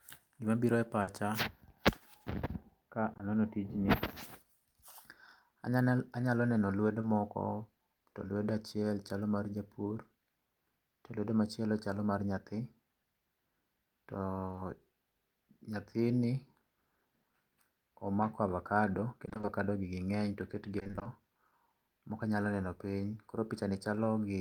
Gima biro e pacha ka aneno tijni, anyal anyalo neno lwedo moko. To lwedo achiel chalo mar japur, to lwedo machielo chalo mar nyathi. To nyathini omako avokado, kendo avokado gi ging'eny to oketgi e ndoo, moko anyalo neno piny koro pichani chalo gi